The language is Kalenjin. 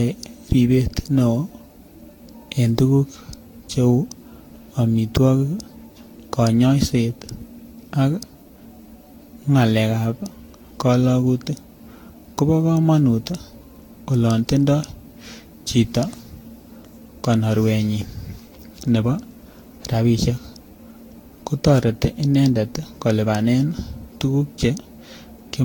ribet neoo en tuguk cheu amitwogik ih konyoiset ak ng'alek ab kolokutik kobo komonut olon tindoo chito konorwetnyin nebo rapisiek kotoreti inendet kolipanen tuguk